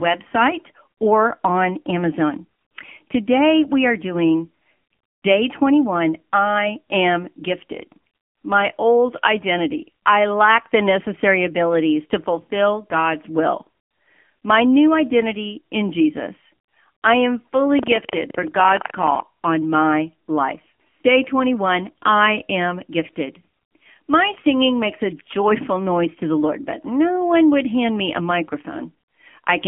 website or on Amazon. Today we are doing day 21 I am gifted. My old identity. I lack the necessary abilities to fulfill God's will. My new identity in Jesus. I am fully gifted for God's call on my life. Day 21 I am gifted. My singing makes a joyful noise to the Lord, but no one would hand me a microphone. I